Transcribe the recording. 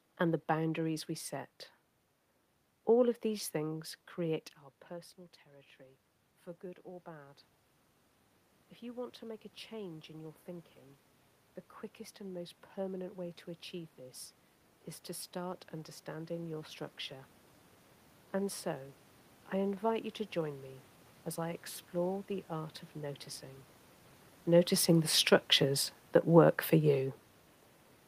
and the boundaries we set. All of these things create our personal territory, for good or bad. If you want to make a change in your thinking, the quickest and most permanent way to achieve this is to start understanding your structure. And so, I invite you to join me as I explore the art of noticing, noticing the structures that work for you.